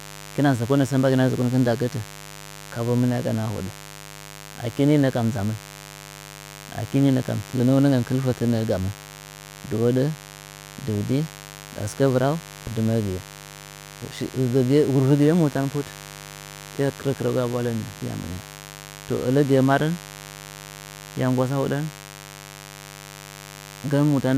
kina zɚkonɚ sɚ mbagakɨna zɚkonkɨn ndagɚtɚ kabu mɨntaganɚ a hoɗa aki ni nɚkam nzamɨn aki ni nɚkam lɚnɚunɚ’ɚ kɨn kɨl fɨtɚ gamɚ dthoɗɨ dɨvdi a sɨkɚ vɨrau dɨmɚgɨye wurvɨgɨye motenput ya kɨrɚ kɨrɚgaa ɓwa lɚnɚ ya mɨnta to ɚlɚgɨye marɚn hɨya nggwasa hoɗɚn gan mota